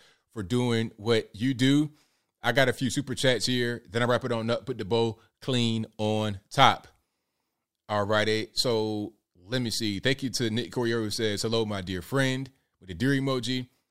for doing what you do. I got a few super chats here. Then I wrap it on up, put the bow clean on top. All righty. So let me see. Thank you to Nick Coriero who says, Hello, my dear friend, with a deer emoji.